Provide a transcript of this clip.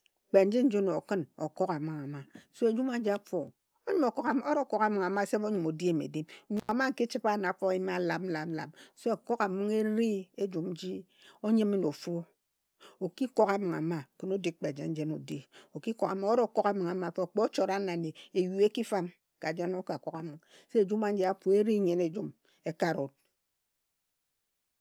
kpe njin jin o khim okog aming a ma. So ejum a ji afo, onyim o rokog a ming ame self onyim o di eyim edim. Nyo ama nki chibhe ano afo nyim a lam lam lam. So ekogaming eri ejum nji onyime na ofu, oki kog aming ama khin odig kpe jen jen, odi. O ki kog a, orokoa aming a mafo kpe ochora na nne, eyu ekifam ka jen oka kog aming. Ejum aji afo eri nyen ejum ekarewut.